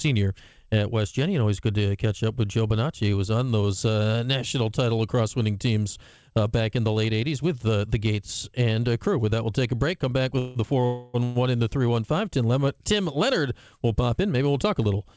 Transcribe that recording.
senior at West Jenny, and always good to catch up with Joe Bonacci. He was on those uh, national title lacrosse winning teams uh, back in the late 80s with the, the Gaits and uh, crew. With that, we'll take a break, come back with the 4-1-1 and the 315. Tim, Lem- Tim Leonard will pop in. Maybe we'll talk a little